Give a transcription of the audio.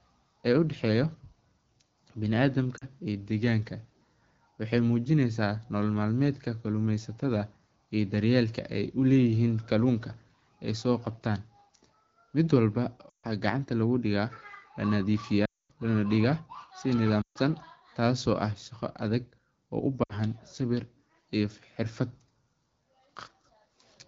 oo u daxeeyoh biniaadamka iyo deganka, waxay mujineysah nolol malmeetka midka kalumeysataha iyo daryalka ay u leeyahon kalunka ee soqabtan, midwalba kacanta lagu degaha nathifayah lona degaha si nathamsan taaso shaqa atheg u bahan sewir iyo xeerfatha ,